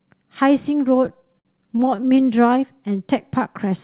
Hai Sing Road Bodmin Drive and Tech Park